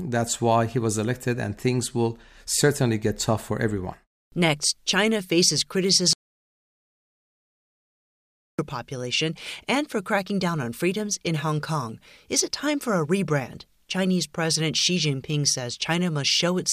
That's why he was elected, and things will certainly get tough for everyone. Next, China faces criticism population and for cracking down on freedoms in Hong Kong. Is it time for a rebrand? Chinese President Xi Jinping says China must show